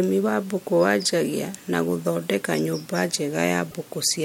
Ũrĩmi wa mbũkũ wanjagia na gũthondeka nyũmba njega ya mbũku